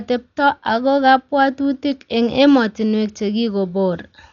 atepto ago kabwatutik, eng emotinwek chegikoboor